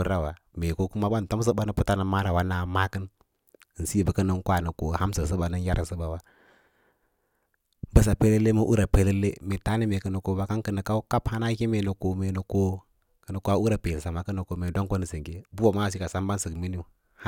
wərrawa mee kor kuma bə ɓan tomsə nə pəts nə maꞌāra na ma kən ən siyo kənə kwa nə koa hamsəsəbawa nən yarsəsəɓawe mbəsa pelelele ma ura pelelele mee faanə mee a nə ko kam kənə ko mee nə ko koa ure peesə ma kənə ko don ko nə sengge bə mov handa